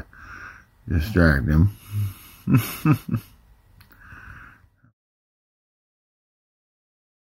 distract him. oh, shit.